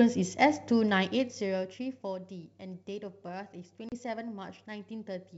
is S two nine eight zero three four D and date of birth is twenty seven March nineteen thirty